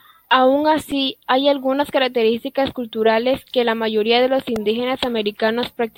Aun así, hay algunas características culturales que la mayoría de los indígenas americanos